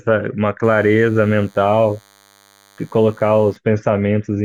uma clareza mental. que colocar os pensamentos